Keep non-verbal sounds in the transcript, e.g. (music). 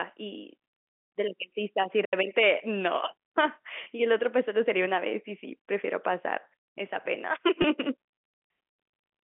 y de lo que existas y realmente no. (laughs) Y el otro pues solo sería una vez y sí, prefiero pasar esa pena.